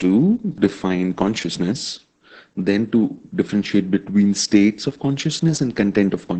to define consciousness then to differentiate between states of consciousness and content of